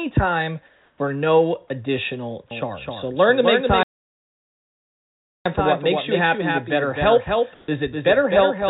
anytime for no additional charge. So learn to make time for what makes you happy with BetterHelp. Visit betterhelp.com slash